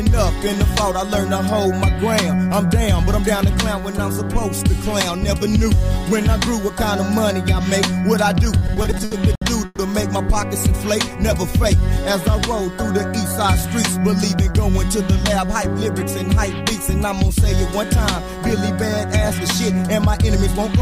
up in the fault, I learned to hold my ground. I'm down, but I'm down to clown when I'm supposed to clown. Never knew when I grew what kind of money I make. What I do, what it took to do to make my pockets inflate. Never fake. As I roll through the east side streets, believing going to the lab, hype lyrics and hype beats. And I'm gonna say it one time. Billy ass for shit, and my enemies won't